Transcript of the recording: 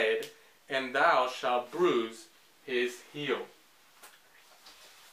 and thou shalt bruise his heel.